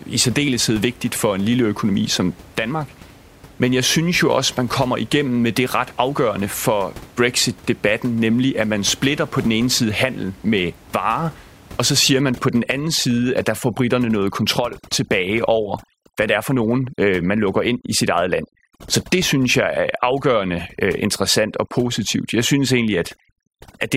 i særdeleshed vigtigt for en lille økonomi som Danmark. Men jeg synes jo også, man kommer igennem med det ret afgørende for Brexit-debatten, nemlig at man splitter på den ene side handel med varer, og så siger man på den anden side, at der får britterne noget kontrol tilbage over, hvad det er for nogen, øh, man lukker ind i sit eget land. Så det synes jeg er afgørende øh, interessant og positivt. Jeg synes egentlig, at, at det